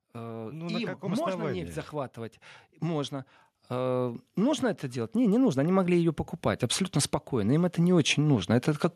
Э, ну, Им на каком можно основании? нефть захватывать? Можно. Э, нужно это делать? Не, не нужно. Они могли ее покупать абсолютно спокойно. Им это не очень нужно. Это